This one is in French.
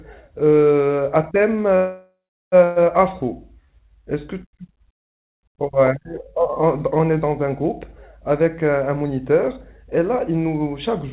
euh, à thème euh, afro. Est-ce que Ouais. On on est dans un groupe avec euh, un moniteur et là, il nous, chaque